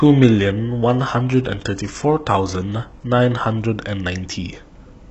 two million one hundred and thirty four thousand nine hundred and ninety